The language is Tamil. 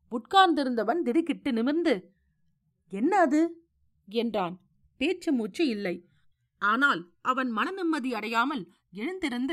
உட்கார்ந்திருந்தவன் திடுக்கிட்டு நிமிர்ந்து என்ன அது என்றான் பேச்சு மூச்சு இல்லை ஆனால் அவன் மன நிம்மதி அடையாமல் எழுந்திருந்து